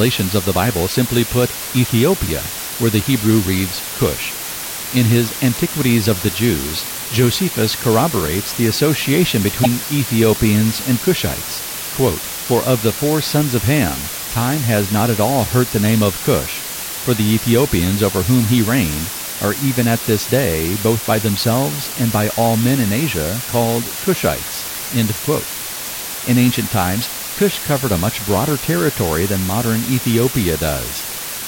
translations of the Bible simply put Ethiopia, where the Hebrew reads Cush. In his Antiquities of the Jews, Josephus corroborates the association between Ethiopians and Cushites. Quote, For of the four sons of Ham, time has not at all hurt the name of Cush. For the Ethiopians over whom he reigned, are even at this day, both by themselves and by all men in Asia, called Cushites. In ancient times, Cush covered a much broader territory than modern Ethiopia does.